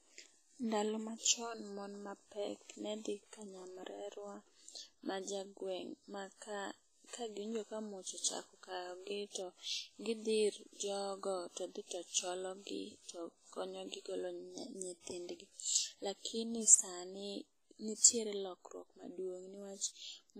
Ndalo machon mon mapek ne dhi ka nyamrerwa majagweng' maka ka giwinjo ka muoch ochako kayogi to gidhi ir jogo to dhi to cholo gi to konyo gi golo nya nyithindgi. Lakini sani nitiere lokwuok maduong newach